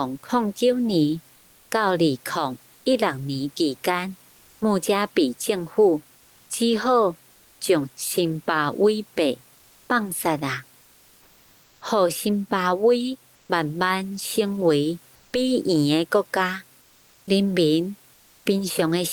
零九年到二零一六年期间。穆加比政府只好将辛巴韦币放弃啊，互辛巴韦慢慢成为美元诶国家，人民平常诶